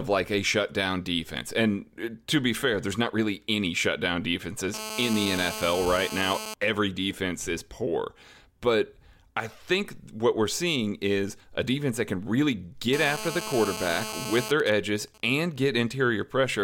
of like a shutdown defense. And uh, to be fair, there's not really any shutdown defenses in the NFL right now. Every defense is poor. But I think what we're seeing is a defense that can really get after the quarterback with their edges and get interior pressure.